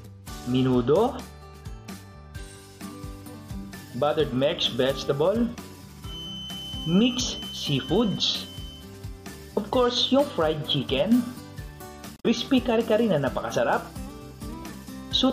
minudo, buttered mixed vegetable, mixed seafoods, of course yung fried chicken, crispy kare-kare na napakasarap,